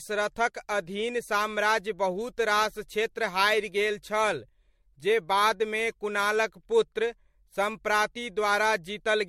दशरथक अधीन साम्राज्य बहुत रास क्षेत्र हारि गेल छल, जे बादमे कुणालक पुत्र, सम्प्राति द्वारा जीतल